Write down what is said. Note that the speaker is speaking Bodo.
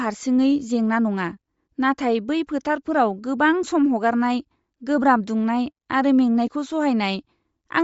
हारसिङै जेंना नङा, नाथाय बै फोथारफोराव गोबां सम हगारनाय, गोब्राब दुंनाय आरो मेंनायखौ सहायनाय,